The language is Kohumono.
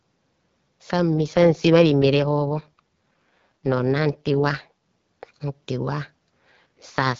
san mme san se bhareme rehorbho nmo nnamtoiwa ntor iwa nsase